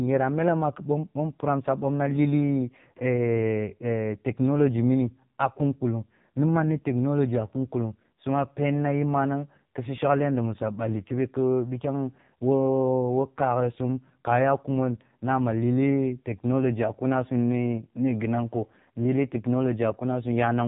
nyerah ala ma ɓoh ɓoh npuram sa ɓonma lili technology mini a kun kulung, ni man ni technology a kun mulung, su ma peninayi manang, khi su shakli yanda musa belli tebe khi pikhem wo wo kayih sum kha ya kumo nah a lili technology a kuna sum a kuna sum ni ghinanke lili technology a kuna sun ya nanku